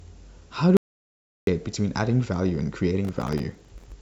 how do between adding value and creating value